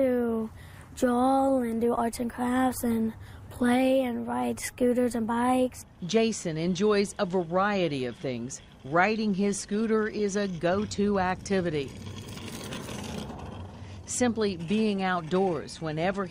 to draw and do arts and crafts and play and ride scooters and bikes. Jason enjoys a variety of things. Riding his scooter is a go-to activity. Simply being outdoors whenever